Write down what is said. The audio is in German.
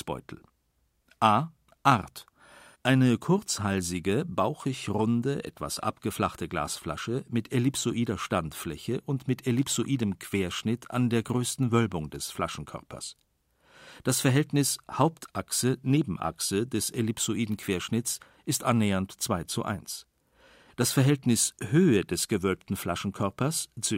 Boxbeutel. a Art: Eine kurzhalsige, bauchig-runde, etwas abgeflachte Glasflasche mit ellipsoider Standfläche und mit ellipsoidem Querschnitt an der größten Wölbung des Flaschenkörpers. Das Verhältnis Hauptachse/Nebenachse des ellipsoiden Querschnitts ist annähernd 2 zu 1. Das Verhältnis Höhe des gewölbten Flaschenkörpers